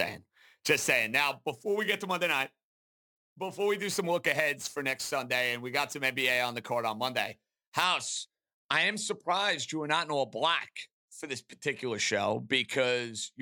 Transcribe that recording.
saying. Just saying. Now, before we get to Monday night, before we do some look aheads for next Sunday, and we got some NBA on the court on Monday, House, I am surprised you are not in all black for this particular show because your